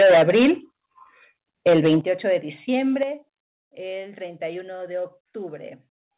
de abril, el 28 de diciembre, el 31 de octubre.